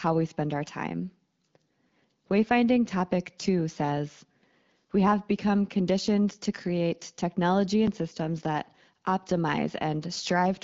how we spend our time. Wayfinding Topic 2 says, we have become conditioned to create technology and systems that optimize and strive